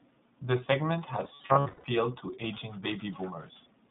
The segment has strong appeal to aging baby boomers.